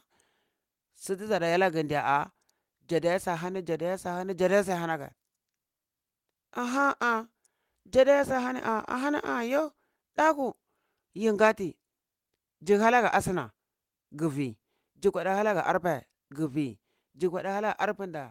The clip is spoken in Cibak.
su ta sa da enege ga di ya dza da eha su ahani dza da eha su ahani dza da eha su ahani dzada eha su ahani yhu ndaku yi gati zi hanage ashuna guh veh zda kuda hanage arpeh ga veh zi kuda hanage arpinda